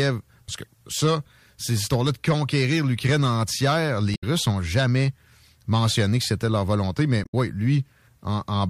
Kiev. Parce que ça, ces histoires-là de conquérir l'Ukraine entière, les Russes n'ont jamais mentionné que c'était leur volonté, mais oui, lui, en,